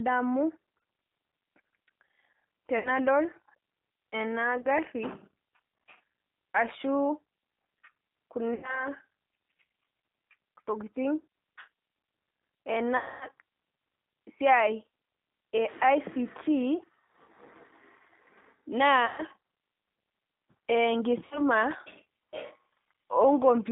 nadamu tenadol ena gari ashu kuna tokitin enasiai eict naa enkisuma oo